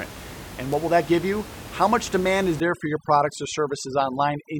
And what will that give you? How much demand is there for your products or services online in